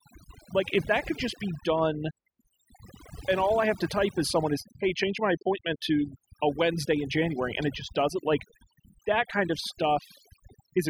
Like if that could just be done and all I have to type is someone is, "Hey, change my appointment to a Wednesday in January," and it just does it like that kind of stuff is